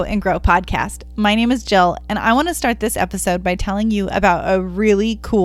and Grow podcast. My name is Jill, and I want to start this episode by telling you about a really cool